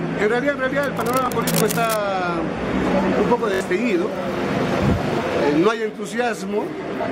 en, realidad, en realidad el panorama político está un poco desteñido, eh, no hay entusiasmo